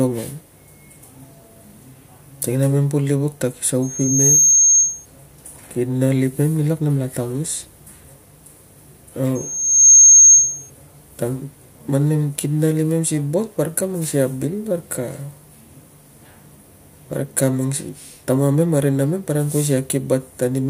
lonong using nempo livuk ta ki saup imem, ki nal imem, nginlak nemla tangis. Au, man nem, ki nal imem si bot, parik ka mang sikei a bil, parik ka, parik ka tamamem a ri namem parik ka angkuai si ki bat animem